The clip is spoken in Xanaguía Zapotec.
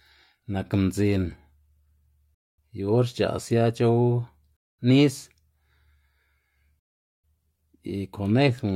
nak mdzin, yu or xc̲h̲a' sia c̲h̲ow nis y konejna